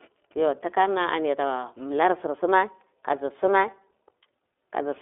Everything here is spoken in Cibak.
yo ntikar na ani yata nar sursume ta dzi suma ka dzu su